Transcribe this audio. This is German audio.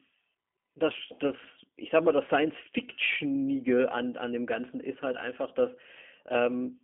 das, das, ich sag mal, das Science-Fictionige an, an dem Ganzen ist halt einfach, dass ähm,